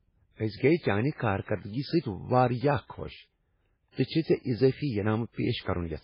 أسۍ گٔیۍ چانہِ کارکردگی سۭتۍ واریاہ خۄش تہٕ چھِیہ ژےٚ اِضٲفی ینامہٕ پیش كرُن